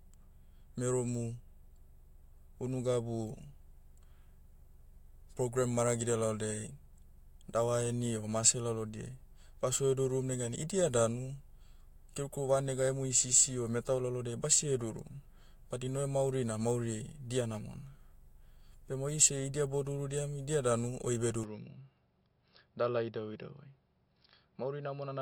meromu, unu gabu, program maragidia laldei, davaheni o mase lalodiai, baso hedurum neganai idia danu, kerukeru vanega emu hisihisi o metau lalodiai basie durum. Badina oiem mauri na mauri, dia namona. Bema oise idia bodurudiam idia danu, oi bedurumum. Dala idauidauai. Mauri namona